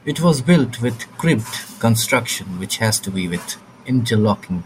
It was built with "cribbed" construction, which has to do with interlocking